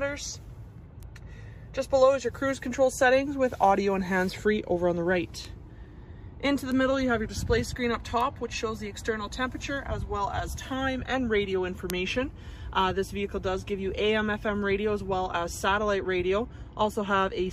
kilometers. Just below is your cruise control settings with audio and hands-free over on the right. Into the middle, you have your display screen up top, which shows the external temperature as well as time and radio information. Uh, this vehicle does give you AM FM radio as well as satellite radio. Also have a